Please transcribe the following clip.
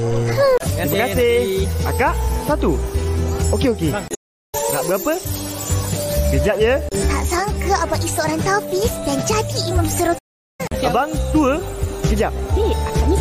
Terima kasih. Akak, satu. Okey, okey. Nak berapa? Kejap ya. Tak sangka Abang Isok dan Taufiz yang jadi imam suruh Abang, tua? Sekejap. Eh, ni, ni